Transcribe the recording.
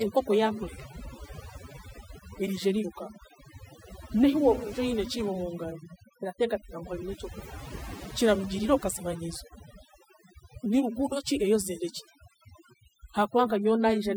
enkoko yaakureeba, eriija eriirukanga. N'ehi wookwija oine ekiibo mungaro, erateekateeka ngu harimu ekyokurya. Kirarugiirira okazimanyiiza ota, ni rukundo ki ei ozoorekire haakuba nka nyowe naija